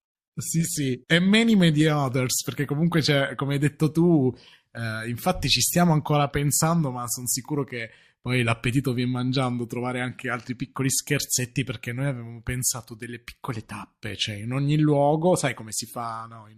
Sì, sì, e many, many others, perché comunque, c'è, come hai detto tu, eh, infatti ci stiamo ancora pensando, ma sono sicuro che poi l'appetito viene mangiando, trovare anche altri piccoli scherzetti, perché noi avevamo pensato delle piccole tappe, cioè in ogni luogo, sai come si fa, no? In